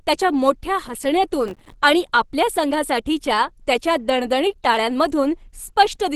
त्याच्या मोठ्या हसण्यातून आणि आपल्या संघासाठीच्या त्याच्या दणदणीत टाळ्यांमधून स्पष्ट